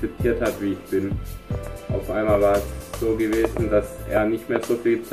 akzeptiert hat, wie ich bin. Auf einmal war es so gewesen, dass er nicht mehr so viel